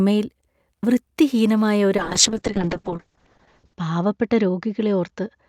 സിനിമയിൽ വൃത്തിഹീനമായ ഒരു ആശുപത്രി കണ്ടപ്പോൾ പാവപ്പെട്ട രോഗികളെ ഓർത്ത്